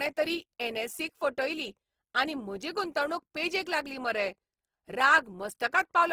तरी एन.एस.ई. क फटयली आनी म्हजी गुंतवणूक पेजेक लागली मरे. राग मस्तकाक पावला